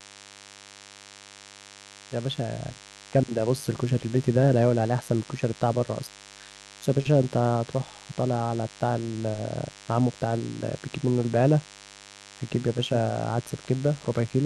يا باشا جامده بص الكشري البيتي ده لا يقول عليه احسن من الكشري بتاع بره اصلا بص يا باشا انت هتروح طالع على بتاع ال- عمو بتاع ال- بيجيب منه البقاله هتجيب يا باشا عدس بكبه ربع كيلو